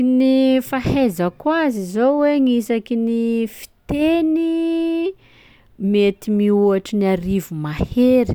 ny fahaizako azy zao hoe gny isaky ny fiteny mety mihoatry ny arivo mahery,